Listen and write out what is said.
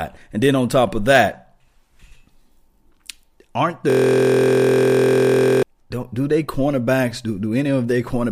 And then on top of that, aren't the don't do they cornerbacks do do any of their cornerback